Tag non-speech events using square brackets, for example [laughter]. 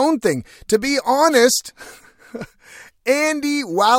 own thing. To be honest, [laughs] Andy, while